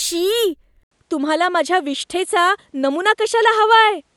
शी. तुम्हाला माझ्या विष्ठेचा नमुना कशाला हवाय?